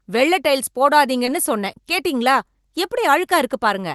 வெள்ள டைல்ஸ் போடாதீங்கன்னு சொன்னேன், கேட்டீங்களா? எப்படி அழுக்கா இருக்கு பாருங்க.